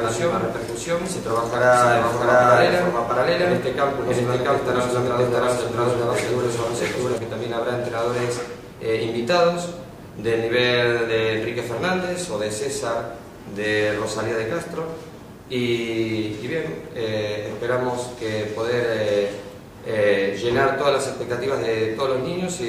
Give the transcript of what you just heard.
la misma repercusión, se trabajará de forma paralela. En este campus no solamente estarán los entrenadores de la base del Club de Baloncesto, sino que también habrá entrenadores eh, invitados del nivel de Enrique Fernández o de César, de Rosalía de Castro. Y, bien, eh, esperamos que poder llenar todas las expectativas de todos los niños y